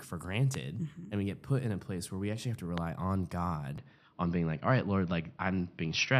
for granted mm-hmm. and we get put in a place where we actually have to rely on God on being like, all right, Lord, like I'm being stretched,